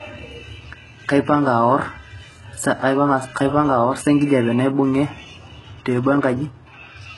kaipanga aor sa enkijape naibung'e teebo enkaji